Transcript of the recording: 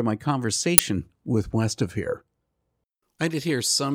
of my conversation with West of Here. I did hear some